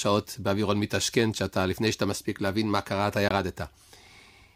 שעות באווירון מתשכן, שאתה, לפני שאתה מספיק להבין מה קרה, אתה ירדת.